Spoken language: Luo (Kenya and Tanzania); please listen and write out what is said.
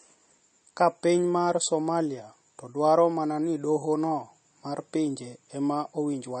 Ka piny Somalia to dwaro mana ni doho no mar pinje ema owinj